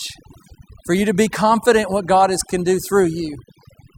for you to be confident what God is, can do through you,